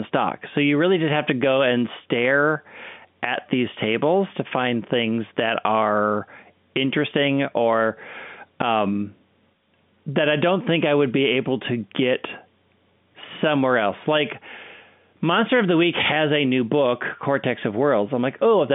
stock. So you really just have to go and stare at these tables to find things that are interesting or um, that I don't think I would be able to get somewhere else. Like Monster of the Week has a new book, Codex of Worlds. I'm like, oh,